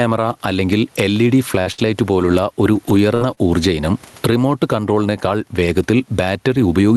camera അല്ലെങ്കിൽ LED flash light പോലുള്ള ഒരു ഉയർന്ന ഊർജ്ജ ഇനം റിമോട്ട് കൺട്രോളിനേക്കാൾ വേഗത്തിൽ ബാറ്ററി